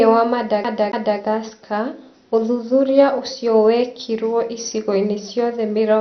wa Madagascar, ũthuthuria ũcio wekirũo icigo-inĩ ciothe